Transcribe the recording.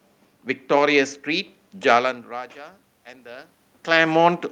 Victoria Street Jalan Rajah and The Claremont